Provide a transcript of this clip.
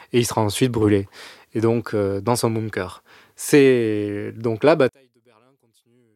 et il sera ensuite brûlé. Et donc dans son bunker. C'est donc la bataille de Berlin continue